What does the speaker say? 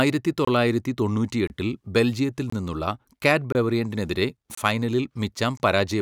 ആയിരത്തിത്തൊളളായിരത്തി തൊണ്ണൂറ്റിയെട്ടിൽ ബെൽജിയത്തിൽ നിന്നുള്ള കാറ്റ്ബവ്റിയൻഡനെതിരെ ഫൈനലിൽ മിച്ചാം പരാജയപ്പെട്ടു.